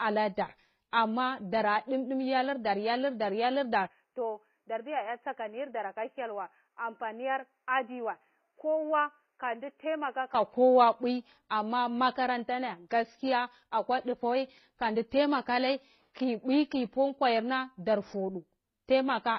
ala dar, dara dumdum yelardor, dar yalidar amfani dar'de ya ka hyelwa, amfani kani, temeka ka kowa, buwe makarantani gaskiya ki buwa ki pu kuwayarna, dar fodu temaka